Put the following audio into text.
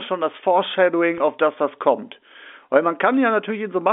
schon das Foreshadowing auf das, was kommt. Weil man kann ja natürlich in so